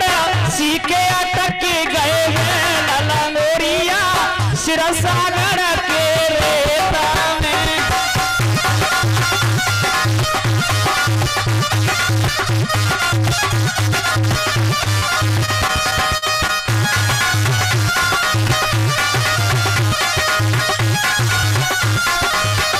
नरसी के अटक गए हैं सिर सिरसागर के